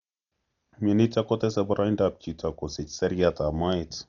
Myonitok kotese boroindab chito kosich seriat ab moet